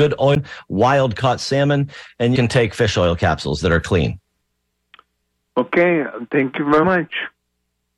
good oily wild caught salmon, and can take fish oil capsules that are clean. Okay, thank you very much.